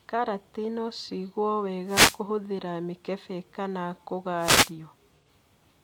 Karati no cigwo wega kũhũthĩra mĩkebe kana kũgandio.